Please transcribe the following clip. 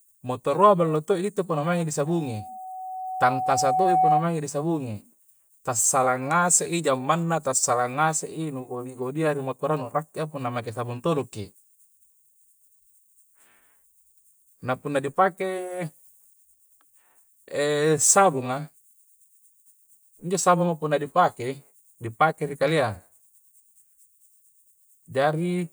Motoroa ballo todoji punna maengi ni sabungi tangkasa to i' punna maengi ni sabungi tassala ngasse i' jammangna tassala ngasse i' nu goli-goli ya ri motoro' rakkia punna maja sabung todo' ki na punna di pakai e sabunga injo sabunga punna di pakai di pakai ri kalea jari'